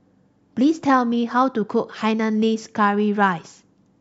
please tell me how to cook Hainanese Curry Rice